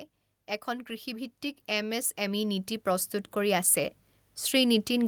এখন কৃষিভিত্তিক M S M E নীতি প্ৰস্তুত কৰি আছেঃ শ্ৰী নীতিন